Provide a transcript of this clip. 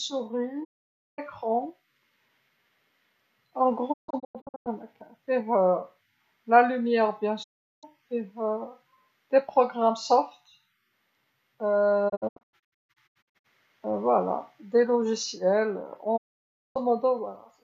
كبير، ماكان، فيه الإضاءة طبعا، فيه برامج العرض، برامج، كبير.